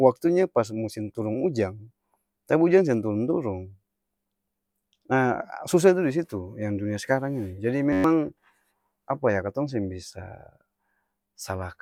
waktu nya pas musim turung ujang, tapi ujang seng turung-turung, naah susa itu di situ yang dunia skarang ini jadi memang, apa ya? Katong seng bisa